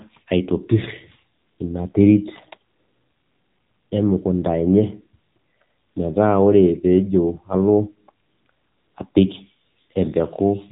aitopir ina terit emukunda enye paa metaa ore peejo alo apik empeku